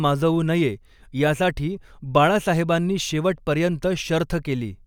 माजवू नये यासाठी बाळासाहेबांनी शेवटपर्यंत शर्थ केली.